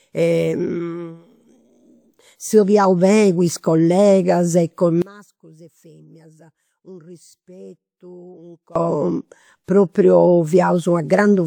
Si 'oliaus beni cun is collegas, cun mascus e feminas. Unu rispettu, u' co proprio fiaus una grandu